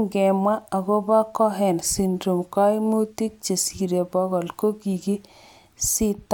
kingemwa agobo Cohen syndrome, koimutik chesire pokol kokikesitakan